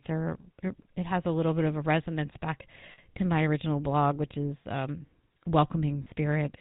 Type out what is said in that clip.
or it has a little bit of a resonance back to my original blog, which is um, Welcoming Spirit.